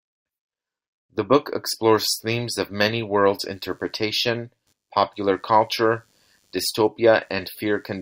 The book explores themes of Many-worlds interpretation, Popular culture, Dystopia and Fear